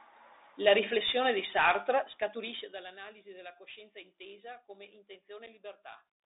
La riflessione di Sartre scaturisce dall'analisi della coscienza intesa come intenzione e libertà.